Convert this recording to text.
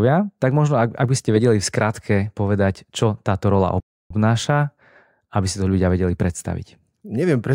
tak možno, ak, ak by ste vedeli v skratke povedať, čo táto rola obnáša, aby si to ľudia vedeli predstaviť. Neviem